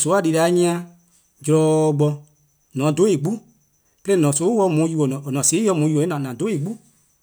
:soon'a dii-deh-a 'nyi-a zorn bor :mor :on 'dhu-dih 'gbu. :mor :an-a'a: :soon'+ 'ye :on yubo: :yee' :an 'dhu-dih 'gbu,